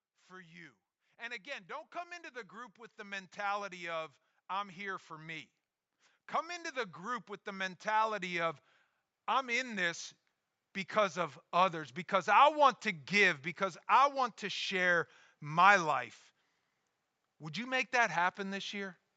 for you. And again, don't come into the group with the mentality of, I'm here for me. Come into the group with the mentality of, I'm in this because of others, because I want to give, because I want to share my life. Would you make that happen this year?